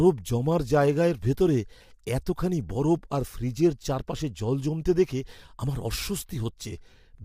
বরফ জমার জায়গার ভেতরে এতখানি বরফ আর ফ্রিজের চারপাশে জল জমতে দেখে আমার অস্বস্তি হচ্ছে;